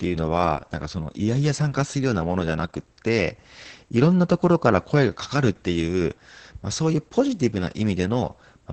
いうのはなんかそのいやいや参加するようなものじゃなくっていろんなところから声がかかるっていう、まあ、そういうポジティブな意味での